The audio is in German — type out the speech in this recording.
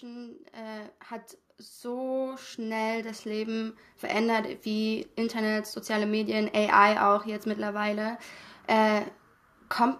Menschen äh, hat so schnell das Leben verändert, wie Internet, soziale Medien, AI auch jetzt mittlerweile. Äh, kommt,